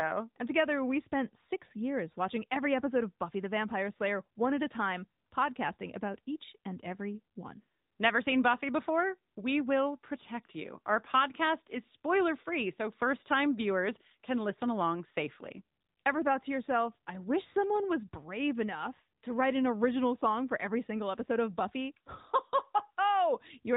And together we spent six years watching every episode of Buffy the Vampire Slayer one at a time, podcasting about each and every one. Never seen Buffy before? We will protect you. Our podcast is spoiler free, so first time viewers can listen along safely. Ever thought to yourself, I wish someone was brave enough to write an original song for every single episode of Buffy? your